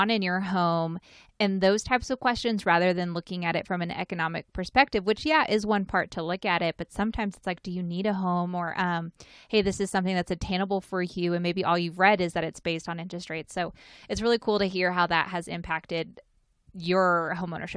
in your home? And those types of questions rather than looking at it from an economic perspective, which, yeah, is one part to look at it. But sometimes it's like, do you need a home? Or, um, hey, this is something that's attainable for you. And maybe all you've read is that it's based on interest rates. So it's really cool to hear how that has impacted your homeownership